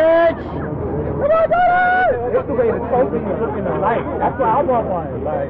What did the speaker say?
bitch! the way the is looking That's what I want one. Like,